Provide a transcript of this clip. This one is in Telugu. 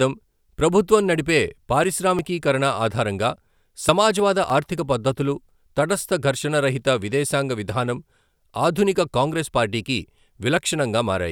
ప్రభుత్వం నడిపే పారిశ్రామికీకరణ ఆధారంగా సమాజవాద ఆర్థిక పద్ధతులు, తటస్థ, ఘర్షణ రహిత విదేశాంగ విధానం ఆధునిక కాంగ్రెస్ పార్టీకి విలక్షణంగా మారాయి.